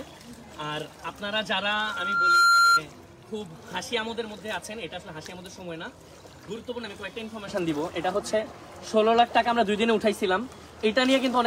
আর আপনারা যারা আমি বলি মানে খুব হাসি আমাদের মধ্যে আছেন এটা আসলে হাসি আমাদের সময় না গুরুত্বপূর্ণ আমি কয়েকটা ইনফরমেশান দিব এটা হচ্ছে ষোলো লাখ টাকা আমরা দুই দিনে উঠাইছিলাম এটা নিয়ে কিন্তু